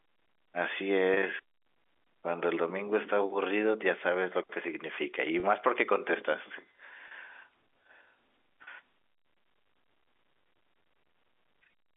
Así es, cuando el domingo está aburrido ya sabes lo que significa, y más porque contestas.